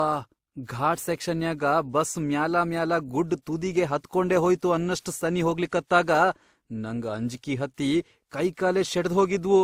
ಘಾಟ್ ಸೆಕ್ಷನ್ಯಾಗ ಬಸ್ ಮ್ಯಾಲಾಮ್ಯಾಲಾ ಗುಡ್ಡ್ ತುದಿಗಿ ಹತ್ಕೊಂಡೇ ಹೋಯ್ತು ಅನ್ನಷ್ಟ್ ಸನೀ ಹೋಗ್ಲಿಕತ್ತಾಗ ನಂಗ್ ಅಂಜ್ಕಿ ಹತ್ತಿ ಕೈಕಾಲೇ ಶೆಟದ್ಹೋಗಿದ್ವು.